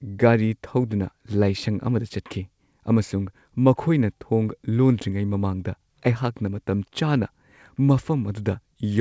ꯒꯥꯔꯤ ꯊꯧꯗꯨꯅ ꯂꯥꯏꯁꯪ ꯑꯃꯗ ꯆꯠꯈꯤ ꯑꯃꯁꯨꯡ ꯃꯈꯣꯏꯅ ꯊꯣꯡ ꯂꯣꯟꯗ꯭ꯔꯤꯉꯩ ꯃꯃꯥꯡꯗ ꯑꯩꯍꯥꯛꯅ ꯃꯇꯝꯆꯥꯅ ꯃꯐꯝ ꯑꯗꯨꯗ